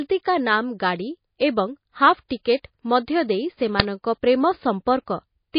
ଚଲ୍‌ତୀ କା ନାମ ଗାଡି ଏବଂ 'half ticket' ମଧ୍ୟ ଦେଇ ସେମାନଙ୍କ ପ୍ରେମ ସମ୍ପର୍କ